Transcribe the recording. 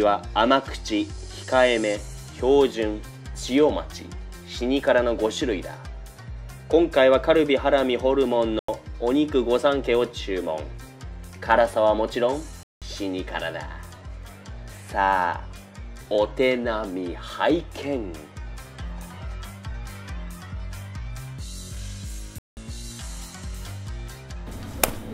は甘口控えめ標準千代町死にからの5種類だ今回はカルビハラミホルモンのお肉御三家を注文辛さはもちろん死にからださあお手並み拝見